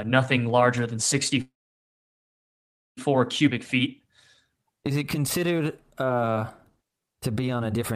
nothing larger than 64 cubic feet. Is it considered uh, to be on a different